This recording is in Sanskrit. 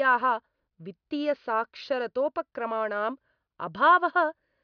वित्तीयसाक्षरतोपक्रमाणाम् अभावः